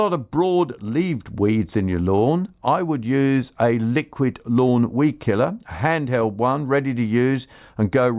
lot of broad leaved weeds in your lawn, I would use a liquid lawn weed killer, a handheld one, ready to use, and go